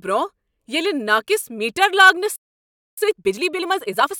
برونہہ ییٚلہ ناقص میٹر لاگنہ سۭتۍ بجلی بِلہ منز اضافہٕ